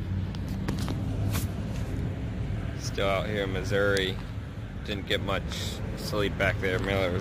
Still out here in Missouri. Didn't get much sleep back there. Miller's